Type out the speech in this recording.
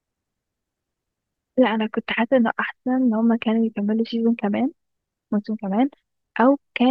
لا أنا كنت حاسة إنه أحسن إن هما كانوا يكملوا سيزون كمان موسم كمان أو